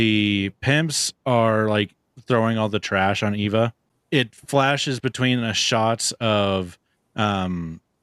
the pimps are like throwing all the trash on Eva, it flashes between the shots of um,